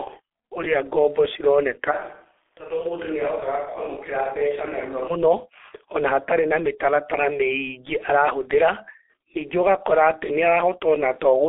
ũrĩa ngombo cironeka, tondũ mũndũ nĩahotaga kũamũkĩra mbeca narua mũno, ona hatarĩ na mĩtaratara mĩiingĩ arahũthĩra. Ningĩ ũgakora atĩ nĩarahota ona to